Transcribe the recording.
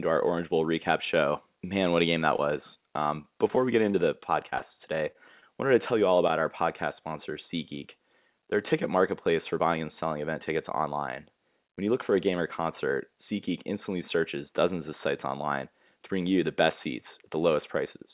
our Orange Bowl recap show. Man, what a game that was. Um, before we get into the podcast today, I wanted to tell you all about our podcast sponsor, SeatGeek. They're a ticket marketplace for buying and selling event tickets online. When you look for a game or concert, SeatGeek instantly searches dozens of sites online to bring you the best seats at the lowest prices.